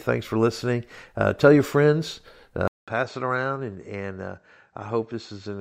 thanks for listening. Uh, tell your friends, uh, pass it around, and, and uh, I hope this is an